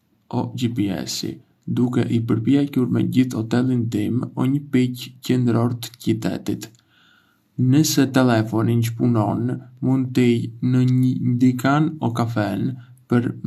o GPS-i, duke u përpjekur me gjetë hotelin tim o një pikë qendrore të qytetit. Nëse telefoni ngë punon, mund të hyj në një dyqan o kafene për